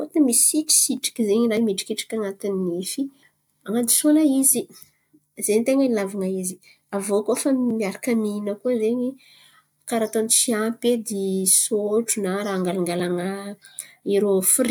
fôtony misitrisitriky zen̈y raha mihidrikidriky an̈atin'ny nify anadosoa izy. Zen̈y ten̈a ilàvan̈a izy. Aviô koa fa miaraka mihin̈a koa zen̈y karà ataony tsy ampy edy sôtro na raha hangalangalan̈a irô